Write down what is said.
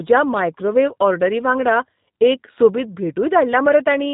म्हज्या मायक्रोवेव्ह ऑर्डरी वांगडा एक सोबीत भेटूय धाडल्या मरे तांणीं.